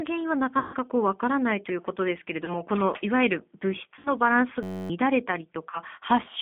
原因はなかかこうわからないということですけれどこのいわゆる物質バランス乱れたりとか発症